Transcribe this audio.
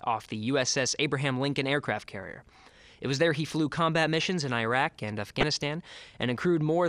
off the USS Abraham Lincoln aircraft carrier. It was there he flew combat missions in Iraq and Afghanistan and accrued more